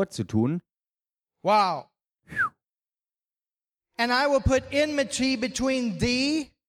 zu tun. Wow. And I will put enmity between thee.